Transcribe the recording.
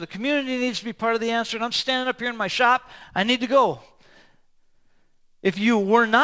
The community needs to be part of the answer. And I'm standing up here in my shop. I need to go if you were